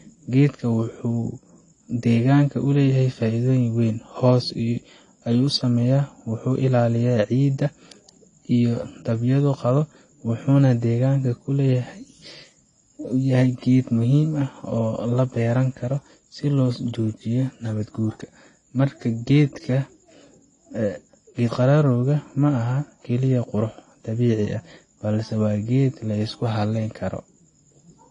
geedkan wuxuu degaanka u leeyahay faa’iido weyn hoos ayuu sameeyaa, wuxuu ilaaliyaa ciidda inuu dabayluhu qaado, wuxuuna deegaannada kulaylaha ah u yahay geed muhiim ah oo la beeran karo si loo joojiyo nabaad guurka. Marka, geed qararowga ma aha oo kaliya qurux dabiici ah, balse waa geed la isku halleyn karo.